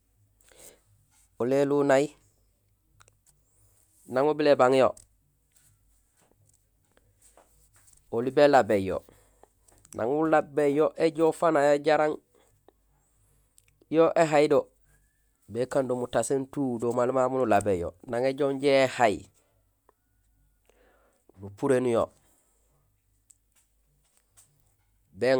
Oli éluw nay nang ubil ébang yo, oli bélabéén yo, nang ulabéén yo éjoow fanayo jaraam yo éhay do, bekaan do mutaséén tout do maal mau nulabéén yo, nang éjoow injé éhay, nupurénul yo béŋayo